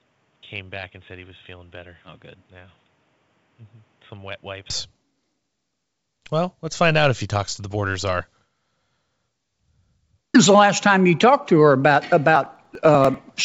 came back and said he was feeling better. Oh, good. Yeah. Mm-hmm. Some wet wipes. Well, let's find out if he talks to the border czar. When's the last time you talked to her about about uh,